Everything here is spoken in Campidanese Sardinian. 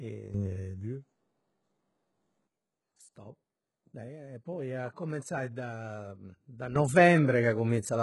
poi a cumenzai de novembre chi cuminzat a